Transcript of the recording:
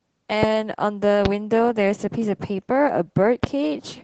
and on the window there is a piece of paper a bird cage